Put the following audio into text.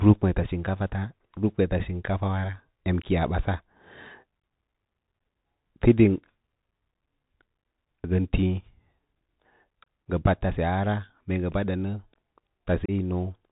ru kweẽts sín kafeta, ru kweeta sinka fawara em kiiyabasa fiding ngən tiĩ ngə bad tase ara mee boɗa nə tase noo